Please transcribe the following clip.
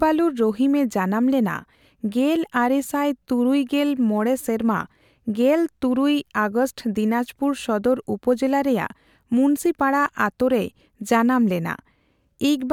ᱤᱠᱵᱟᱞᱩᱨ ᱨᱚᱦᱤᱢ ᱮ ᱡᱟᱱᱟᱢ ᱞᱮᱱᱟ ᱜᱮᱞ ᱟᱨᱮ ᱥᱟᱭ ᱛᱩᱨᱩᱭ ᱜᱮᱞ ᱢᱚᱲᱮ ᱥᱮᱨᱢᱟ ᱜᱮᱞᱛᱩᱨᱩᱭ ᱟᱜᱥᱴ ᱫᱤᱱᱟᱸᱡᱽᱯᱩᱨ ᱥᱚᱫᱚᱨ ᱩᱯᱚᱡᱮᱞᱟ ᱨᱮᱭᱟᱜ ᱢᱩᱱᱥᱤᱯᱟᱰᱟ ᱟᱛᱚ ᱨᱮᱭ ᱡᱟᱱᱟᱢ ᱞᱮᱱᱟ᱾ᱤᱠᱵᱟᱞᱩᱨ